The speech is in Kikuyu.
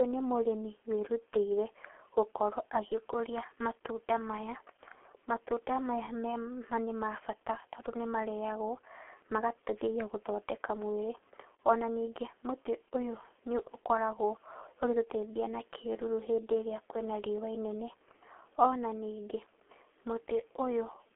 nĩ mũrĩmi wĩrutĩire gũkorwo agĩkũria matunda maya. Matunda maya nĩ mabata tondũ nĩ marĩyagwo, magateithia gũthondeka mwĩrĩ. Ona nĩngĩ mũtĩ ũyũ nĩ ũkoragwo ũgĩtũteithia na kĩĩruru hĩndĩ ĩrĩa kwĩna riũa inene. Onaningĩ mũtĩ ũyũ